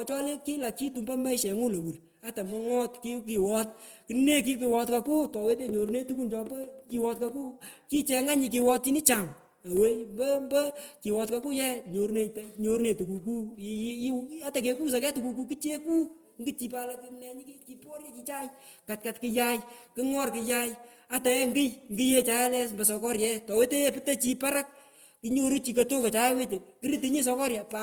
chole kila kitu ompo maishengu lowur ata mongot kukighot kne kukighot koku towetengi ngorune tukunu chopo kighot koku kichnganyi kighot chini chang owoi mpo mpo kighot koku ye nyorunenyi tukuku yiyiwu ata kekusa key tukuku kucheku ngut chi pat lo kiporyo chichay kat kat kuyay kungor kuyay ataye nguy nguyechaye ataye mposokorya ye towetoye putoi chi parak kunyoruchi katoy kochai wechon kurutunyi sokorya